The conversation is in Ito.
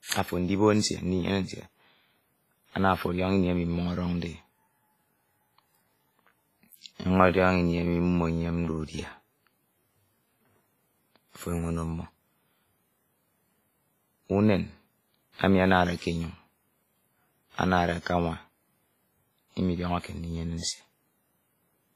afo and ibok nsie, ndiñyene nsie, ana ọdiọñọ ini emi mmoñ ọdọñde e ọnyuñ ọdiọnọ in emi mono enyemde udia afo ọnyiñ ono mmo. Unen emi anade ke enyoñ anade k’anwa, imidiọñọke ndiñyene nsie,